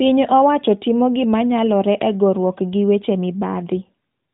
Piny owacho timo gima nyalore e goruok gi weche mibadhi.